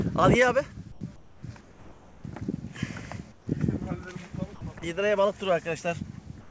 Al ye abi. İdra'ya balık turu arkadaşlar.